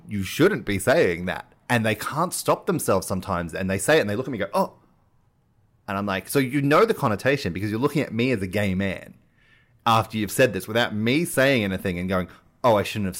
you shouldn't be saying that. And they can't stop themselves sometimes. And they say it and they look at me and go, oh. And I'm like, so you know the connotation because you're looking at me as a gay man after you've said this without me saying anything and going, oh, I shouldn't have